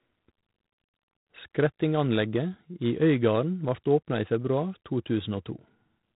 Skretting-anlegget i Øygarden vart åpna i februar 2002.